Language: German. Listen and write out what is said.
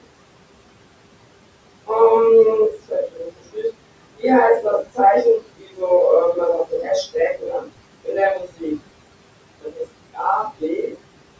Ähm, das ist vielleicht ein bisschen schwierig. Wie heißt das Zeichen, wie so, äh, wenn man sagt, so Hashtag, ne? In der Musik. Ist es A, B?